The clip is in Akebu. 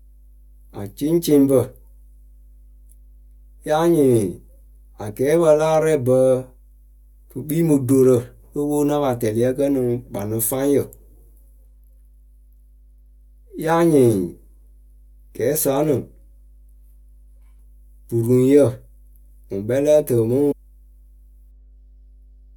acɩŋcɩŋpǝ Yáa nyɩŋ akɛɛpǝ la arɛɛbǝ, pɨ kpii mɨ ɖorǝ ŋ́ no pwo na pa tɛlɩ ǝkǝnɨŋ kpanɨfáŋyǝ. Yáa nyɩŋ. Kɛɛsa ǝnɨ, puruŋyǝ ŋwɨ ŋkpɛ lǝ́ǝ tɨ mɨ